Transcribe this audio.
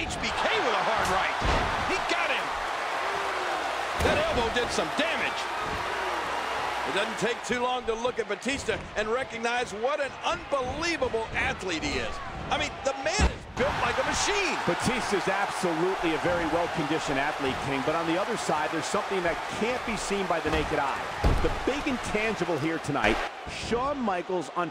with a hard right. He got him. That elbow did some damage. It doesn't take too long to look at Batista and recognize what an unbelievable athlete he is. I mean, the man is built like a machine. Batista's absolutely a very well-conditioned athlete, King, but on the other side, there's something that can't be seen by the naked eye. The big intangible here tonight, Shawn Michaels'